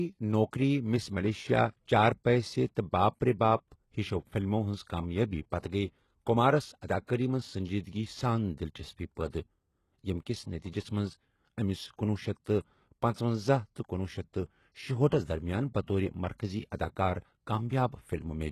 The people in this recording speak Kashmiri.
نوکری، مِس مَلیشِیا، چار پیسے تہٕ باپ رے باپ ہِشو فِلمو ہِنٛزِ کامیٲبی پَتَے گٔیہِ کُمارس اَداکٲری منٛز سٔنٛجیٖدگی سان دِلچسپی پٲدٕ، ییٚمہِ کِس نٔتیٖجس منٛز أمِس کنۄہ شیتھ تہٕ پنژونزاہ تہٕ کنۄہ شیتھ تہٕ شُہأٹھ ہس درمِیان بطورِ مركزی اَداکار کامیاب فِلمہِ میجہِ